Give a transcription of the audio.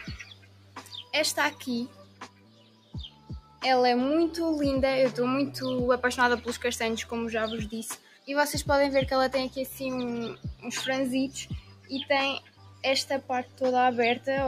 esta aqui. Ela é muito linda, eu estou muito apaixonada pelos castanhos, como já vos disse. E vocês podem ver que ela tem aqui assim uns franzitos e tem esta parte toda aberta,